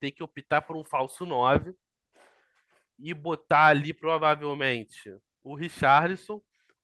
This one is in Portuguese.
ter que optar por um falso 9 e botar ali provavelmente o Richarlison